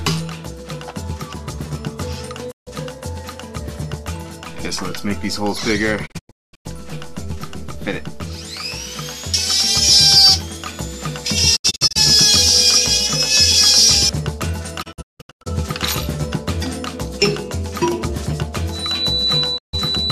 Okay, so let's make these holes bigger it.